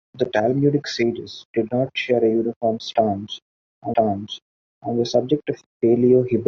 The Talmudic sages did not share a uniform stance on the subject of Paleo-Hebrew.